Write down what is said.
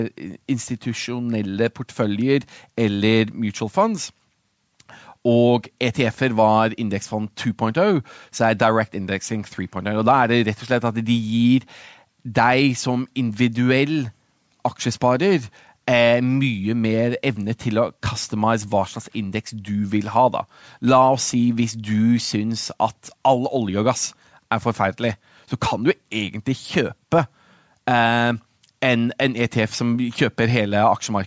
institusjonelle porteføljer eller mutual funds, og ETF-er var indeksfond 2.0, så er direct indexing 3.0. Og da er det rett og slett at de gir deg som individuell aksjesparer eh, mye mer evne til å customize hva slags indeks du vil ha. Da. La oss si hvis du syns at all olje og gass er forferdelig, så kan du egentlig kjøpe eh, en, en ETF som kjøper hele aksjemarkedet